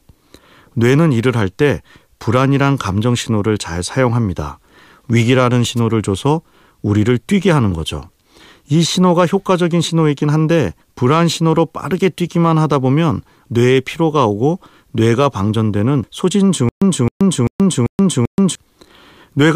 뇌는 일을 할 때 불안이란 감정 신호를 잘 사용합니다. 위기라는 신호를 줘서 우리를 뛰게 하는 거죠. 이 신호가 효과적인 신호이긴 한데 불안 신호로 빠르게 뛰기만 하다 보면 뇌에 피로가 오고 뇌가 방전되는 소진 증후군이 뇌가